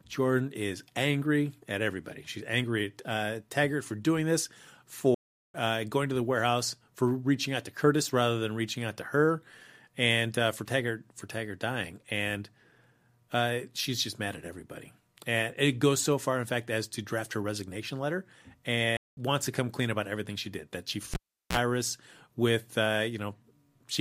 Jordan is angry at everybody. She's angry at uh, Taggart for doing this for uh, going to the warehouse, for reaching out to Curtis rather than reaching out to her, and uh, for Taggart for Taggart dying. And uh, she's just mad at everybody. And it goes so far, in fact, as to draft her resignation letter and wants to come clean about everything she did. That she framed Cyrus with, uh, you know, she